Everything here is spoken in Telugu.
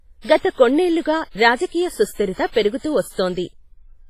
గత కొన్నేళ్లుగా రాజకీయ సుస్థిరత పెరుగుతూ వస్తోంది.